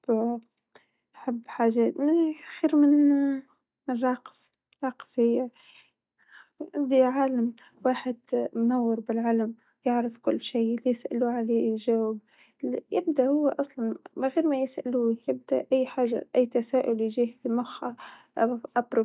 مو فنانة مشهورة لإنه راح يتذكر العلماء دايما بأحسن صورة، مهما كان اكتشافهم مهما كان إتسكروا ويش إخترعوا دايما التاريخ